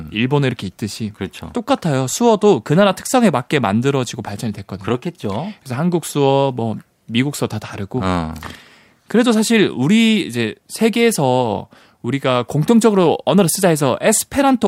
일본에 이렇게 있듯이 그렇죠. 똑같아요. 수어도 그 나라 특성에 맞게 만들어지고 발전이 됐거든요. 그렇겠죠. 그래서 한국 수어, 뭐 미국 수어 다 다르고. 어. 그래도 사실 우리 이제 세계에서 우리가 공통적으로 언어를 쓰자 해서 에스페란토어라는